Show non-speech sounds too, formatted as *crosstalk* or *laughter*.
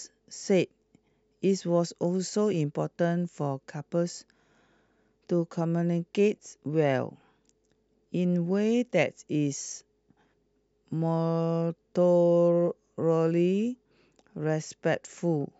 said it's was also important for couples to communicates well in way that is *unintelligible* respectful